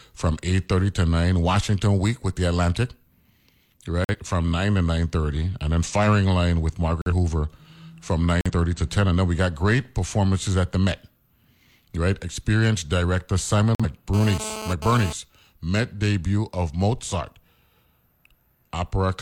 from 8.30 to 9. Washington Week with The Atlantic, right, from 9 to 9.30. And then Firing Line with Margaret Hoover from 9.30 to 10. And then we got great performances at the Met, right? Experienced director Simon McBurney's, McBurney's Met debut of Mozart, opera